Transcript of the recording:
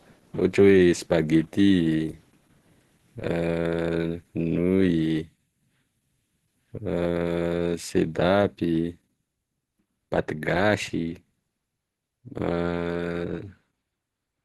ohatry hoe spaghetti, nouilles, sedapy, paty gasy.